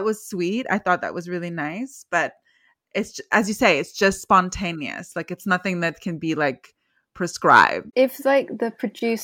was sweet. I thought that was really nice, but it's as you say, it's just spontaneous. Like it's nothing that can be like prescribed. If like the producers